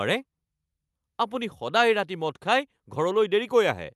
নোৱাৰে? আপুনি সদায় ৰাতি মদ খাই ঘৰলৈ দেৰিকৈ আহে।